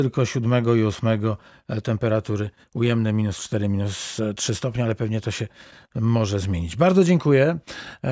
tylko 7 i 8 e, temperatury ujemne minus 4, minus 3 e, stopnie, ale pewnie to się może zmienić. Bardzo dziękuję